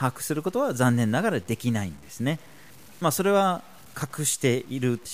把握することは残念ながらできないんですね。まあ、それは隠している